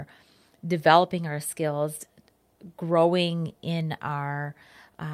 developing our skills growing in our